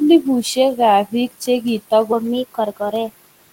Elfusiekab bik che kitokomi korkoret.